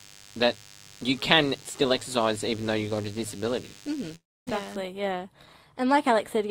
that you can still exercise even though you got a disability. Mm-hmm. Exactly. Yeah. yeah. And like Alex said,